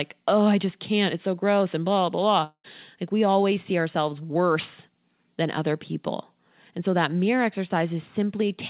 like, "Oh, I just can't. It's so gross and blah blah blah." Like we always see ourselves worse than other people. And so that mirror exercise is simply taking